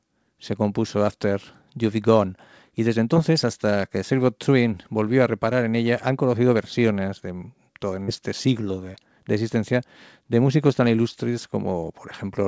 se compuso After You've Gone. Y desde entonces, hasta que Saber Twin volvió a reparar en ella, han conocido versiones de todo en este siglo de, de existencia de músicos tan ilustres como, por ejemplo,